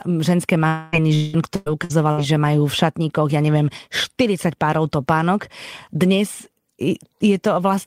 ženské magazíny žien, ktoré ukazovali, že majú v šatníkoch, ja neviem, 40 párov topánok. Dnes je to vlastne